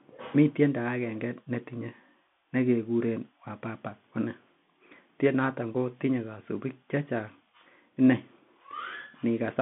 Mi tiendo aenge ne tinye nekikuren wababa konee tienotonn kotinye kosubik chechang inei inigas